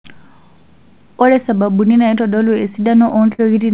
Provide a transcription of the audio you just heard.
Ore sababuni naitodolu esidano oo ntokitin